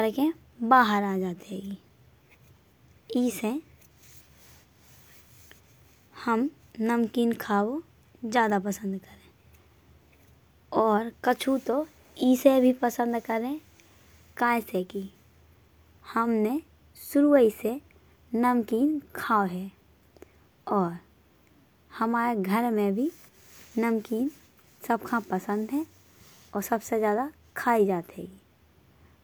के बाहर बा जात हैंगी। ऐसे हम नमकीन खावो ज्यादा पसंद करे और कछु तो ऐसे भी पसंद करे। कहे से कि हमने शुरू से ही नमकीन खाओ हैऔर हमर घर में भी सबका नमकीन पसंद है। और सबसे ज्यादा खाई जात हैंगी।